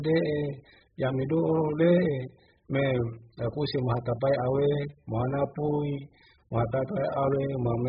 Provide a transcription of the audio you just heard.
hede'eh yamido'o le'e meum akuse mahatapai awe mahanapui mahatapai aule